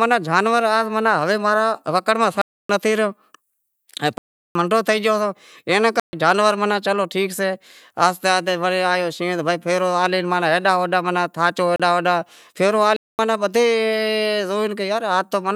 جانور امارے وکڑ میں نتھی ائیں منڈو تھئی گیو سوں اینے کرے جانور تو چلو ٹھیک سے آہستے آہستے وڑے آیو شینہں تو بھائی فیرو ہالے ہیڈاں ہوڈاں ماناں تھاچو ہیڈاں ہوڈاں فیرو ہالے بدہے زوئے کہ یار